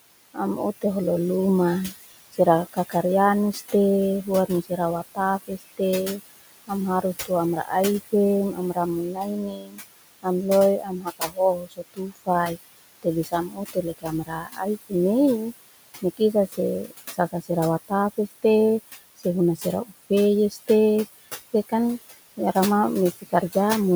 am hute holo luman sera kakaryanis te hua ni serawatafis te am harus tuam ra aife amram munaim nim amloe am haka hoho sotufai te bisa m'u telaka mra'ai fimi ni kisah si sa sera wa tafis te sehun na sera ufeyes te se kan ira mau me si karja